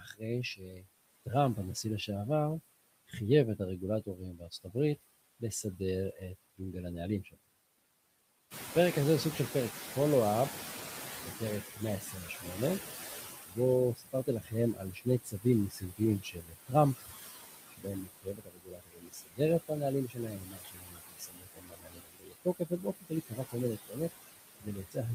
אחרי שטראמפ, הנשיא לשעבר, חייב את הרגולטורים בארצות הברית לסדר את ג'ונגל הנהלים שלהם. הפרק הזה הוא סוג של פרק פולו-אפ לפרק 128, שבו סיפרתי לכם על שני צווים נשיאותיים של טראמפ, שבהם הוא חייב את הרגולטורים לסדר את הנהלים שלהם, אמר שאם הם יפרסמו אותם לנהלים האלה לא יהיה תוקף, ובאופן כללי קבע כל מיני עקרונות כדי לייצר הגינות